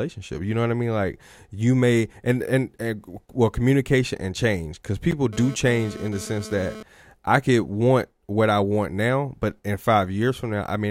relationship. You know what I mean? Like you may and and, and well communication and change because people do change in the sense that I could want what I want now, but in five years from now, I may